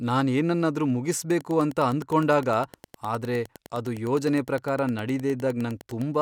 ನಾನ್ ಏನನ್ನಾದರೂ ಮುಗಿಸ್ಬೇಕು ಅಂತ ಅಂದುಕೊಂಡಾಗ ಆದ್ರೆ ಅದು ಯೋಜನೆ ಪ್ರಕಾರ ನಡಿದೆ ಇದ್ದಾಗ್ ನಂಗ್ ತುಂಬಾ